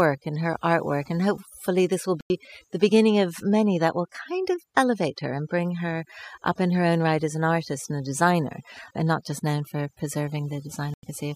work and her artwork. And hopefully, this will be the beginning of many that will kind of elevate her and bring her up in her own right as an artist and a designer, and not just known for preserving the design legacy of